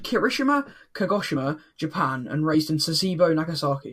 Kirishima, Kagoshima, Japan and raised in Sasebo, Nagasaki.